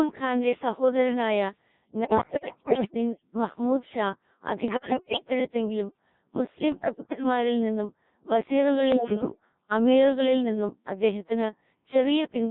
ഖാന്റെ സഹോദരനായ നാസിർ അൽ ദിൻ മഹ്മൂദ് ഷാ അധികാരം ഏറ്റെടുത്തെങ്കിലും മുസ്ലിം പ്രഭുക്കന്മാരിൽ നിന്നും വസീറുകാളിൽ നിന്നും അമീറുകാളിൽ നിന്നും അദ്ദേഹത്തിന് ചെറിയ പിന്തുണ